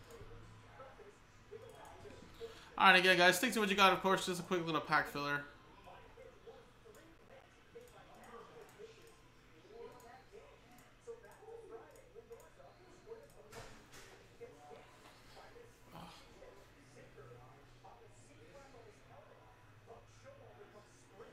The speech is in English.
Alright, again, guys, stick to what you got, of course. Just a quick little pack filler.